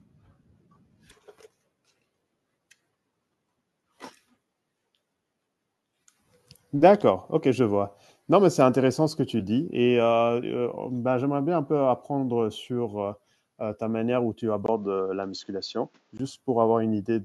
D'accord, OK, je vois. Non, mais c'est intéressant ce que tu dis et heu heu, bah, j'aimerais bien un peu apprendre sur, heu heu, ta manière où tu abordes, heu, la musculation, juste pour avoir une idée